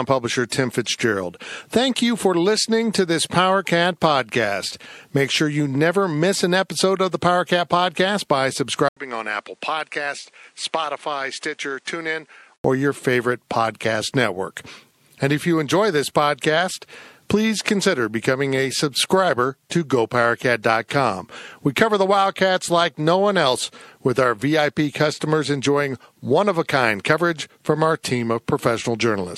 publisher Tim Fitzgerald. Thank you for listening to this PowerCat podcast. Make sure you never miss an episode of the PowerCat podcast by subscribing on Apple Podcasts, Spotify, Stitcher, TuneIn, or your favorite podcast network. And if you enjoy this podcast, please consider becoming a subscriber to GoPowerCat.com. We cover the Wildcats like no one else, with our VIP customers enjoying one of a kind coverage from our team of professional journalists.